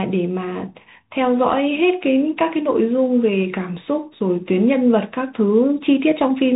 để mà theo dõi hết cái các cái nội dung về cảm xúc rồi tuyến nhân vật các thứ chi tiết trong phim